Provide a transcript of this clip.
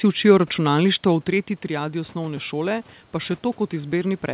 učijo računalništva v tretji triadi osnovne šole, pa še to kot izbirni predmet.